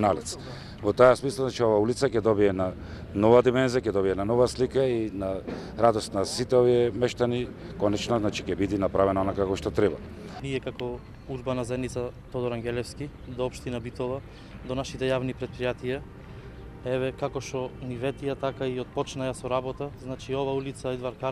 Комуналец. Во таа смисла, значи, оваа улица ќе добие на нова димензија, ќе добие на нова слика и на радост на сите овие мештани, конечно, значи, ќе биде направена она како што треба. Ние како урбана заедница Тодор Ангелевски, до Обштина Битола, до нашите јавни предпријатија, Еве, како што ни ветија, така и отпочна ја со работа. Значи, ова улица Едвар